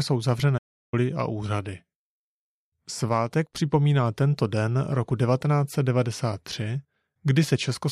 jsou zavřené školy a úřady. Svátek připomíná tento den roku 1993, kdy se